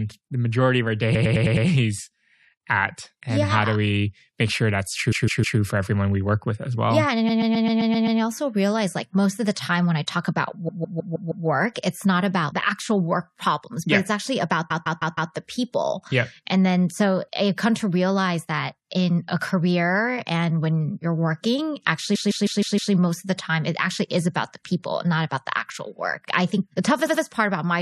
the majority of our days at? and yeah. how do we make sure that's true for everyone we work with as well yeah and i also realize like most of the time when i talk about work it's not about the actual work problems but yeah. it's actually about the people yeah and then so i've come to realize that in a career and when you're working actually most of the time it actually is about the people not about the actual work i think the toughest part about my